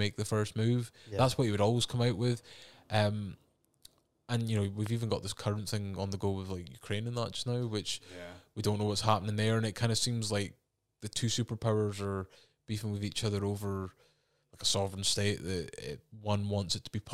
make the first move. Yeah. That's what he would always come out with. Um, and you know we've even got this current thing on the go with like Ukraine and that just now, which yeah. we don't know what's happening there, and it kind of seems like the two superpowers are beefing with each other over like a sovereign state that it, one wants it to be part